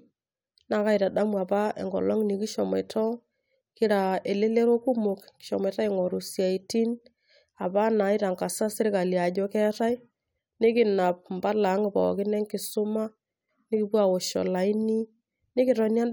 na kaitadamu apa enkolong nikishomoito kira elelero kumok, kishomoita aing'oru isiaitin, apa naitangasa serkali ajo keetae, nikinap impala ang' pookin enkisuma, nikipuo awosh olaini, nikitoni